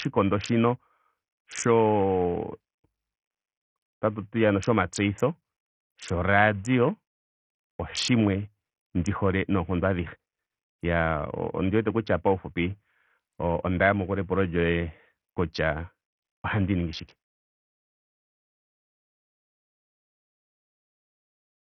oshikondo shika shoo otatuti iyaano shomatseyitho. sho radio, oshimwe ndi hole noonkondo adhihe. Ooo paufupi ondi wete kutya onda yamukula epulo lyoye kutya ohandi ningi shike.